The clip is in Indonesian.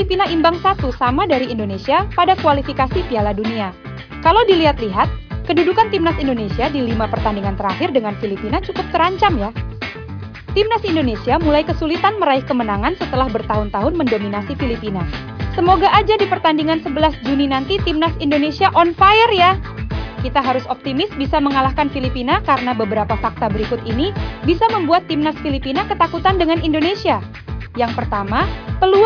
Filipina imbang satu sama dari Indonesia pada kualifikasi Piala Dunia. Kalau dilihat-lihat, kedudukan timnas Indonesia di lima pertandingan terakhir dengan Filipina cukup terancam ya. Timnas Indonesia mulai kesulitan meraih kemenangan setelah bertahun-tahun mendominasi Filipina. Semoga aja di pertandingan 11 Juni nanti timnas Indonesia on fire ya. Kita harus optimis bisa mengalahkan Filipina karena beberapa fakta berikut ini bisa membuat timnas Filipina ketakutan dengan Indonesia. Yang pertama, peluang